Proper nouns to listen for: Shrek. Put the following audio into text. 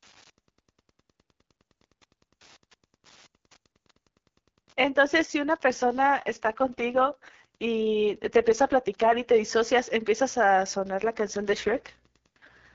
Entonces, si una persona está contigo y te empieza a platicar y te disocias, empiezas a sonar la canción de Shrek,